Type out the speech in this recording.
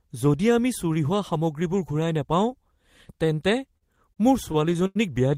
যদি আমি চুৰি হোৱা সামগ্ৰীবোৰ ঘূৰাই নাপাওঁ, তেন্তে মোৰ ছোৱালীজনীক বিয়া